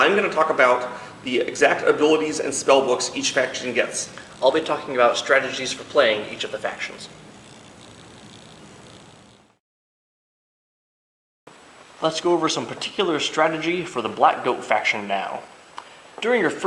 I'm going to talk about the exact abilities and spell books each faction gets. I'll be talking about strategies for playing each of the factions. Let's go over some particular strategy for the Black Goat faction now. During your